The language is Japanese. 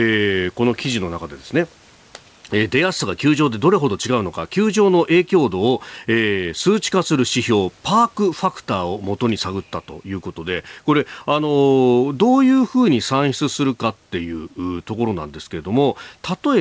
えー、この記事の中でですね、え出やすさが球場でどれほど違うのか、球場の影響度を、えー、数値化する指標、パークファクターを元に探ったということで、これ、あのー、どういうふうに算出するかっていうところなんですけれども、例